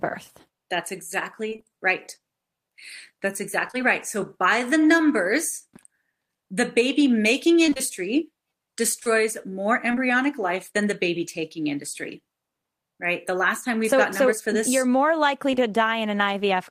birth. That's exactly right. That's exactly right. So, by the numbers, the baby making industry destroys more embryonic life than the baby taking industry right? The last time we've so, got numbers so for this. You're more likely to die in an IVF